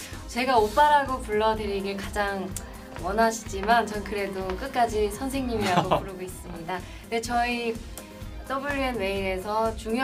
제가 오빠라고 불러드리길 가장 원하시지만 전 그래도 끝까지 선생님이라고 부르고 있습니다. 네, 저희 WN 웨일에서 중요한